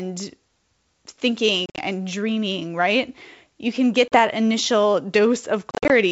and thinking and dreaming, right? You can get that initial dose of clarity,